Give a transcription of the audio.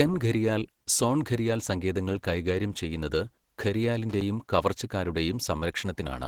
കെൻ ഘരിയാൽ, സോൺ ഘരിയാൽ സങ്കേതങ്ങൾ കൈകാര്യം ചെയ്യുന്നത് ഘരിയാലിന്റെയും കവർച്ചക്കാരുടെയും സംരക്ഷണത്തിനാണ്.